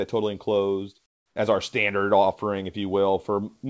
that totally enclosed as our standard offering, if you will, for